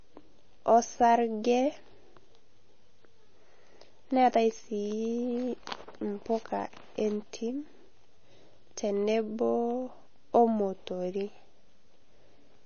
osarijee neetai sii mbukaa entiim tenebo omotori.